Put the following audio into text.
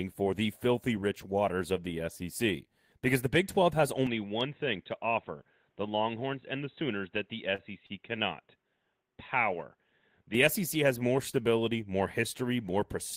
for the filthy rich waters of the SEC? Because the Big 12 has only one thing to offer the Longhorns and the Sooners that the SEC cannot power. The SEC has more stability, more history, more